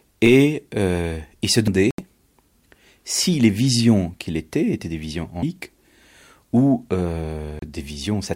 Et euh, il se demandait si les visions qu'il était étaient des visions angéliques ou euh, des visions